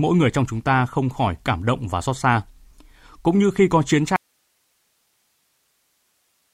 mỗi người trong chúng ta không khỏi cảm động và xót xa. Cũng như khi có chiến tranh